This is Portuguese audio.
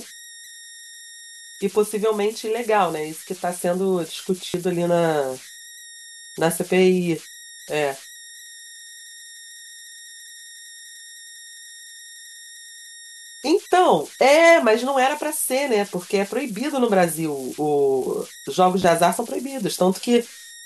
e possivelmente ilegal, né? Isso que está sendo discutido ali na, na CPI. Então, é, mas não era pra ser, né? Porque é proibido no Brasil. O- Os jogos de azar são proibidos. Tanto que